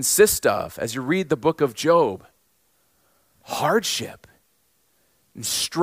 consist of as you read the book of Job? Hardship, and